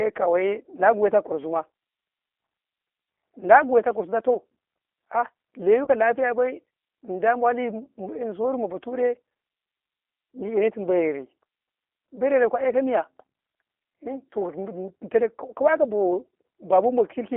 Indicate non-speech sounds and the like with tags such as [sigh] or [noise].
ika kawayee na guwata ikwarsumaa, na guwata kwarsu da to [hesitation] lewu ka lafiya bee nda mu wali mu 'yan sarun ma bature ni- eekatun ma rere, bai rer kuwa, e-ka miya [unintelligible] to kawa ba bu ma